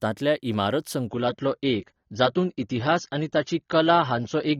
भारतांतल्या इमारत संकुलांतलो एक, जातूंत इतिहास आनी ताची कला हांचो एक